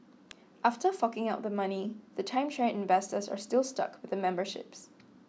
after forking out the money the timeshare investors are still stuck with the memberships